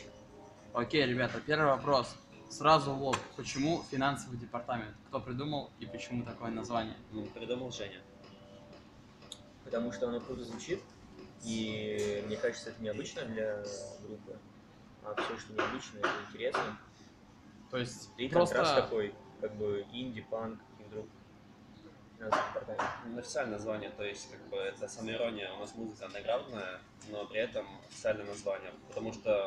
Окей, ребята, первый вопрос. Сразу в лоб. Почему финансовый департамент? Кто придумал и почему такое название? Ну, придумал Женя. Потому что оно круто звучит, и мне кажется, это необычно для группы. А все, что необычно, это интересно. То есть и просто... контраст такой, как бы инди-панк, и вдруг Универсальное название, то есть как бы это самая ирония, у нас музыка андеграундная, но при этом официальное название, потому что